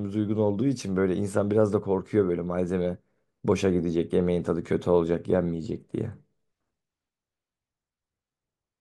uygun olduğu için böyle insan biraz da korkuyor böyle malzeme boşa gidecek, yemeğin tadı kötü olacak, yenmeyecek diye.